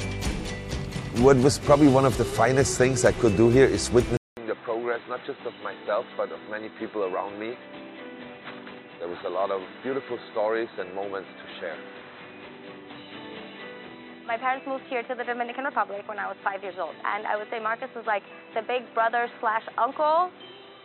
What was probably one of the finest things I could do here is witnessing the progress, not just of myself, but of many people around me. There was a lot of beautiful stories and moments to share. My parents moved here to the Dominican Republic when I was five years old, and I would say Marcus was like the big brother slash uncle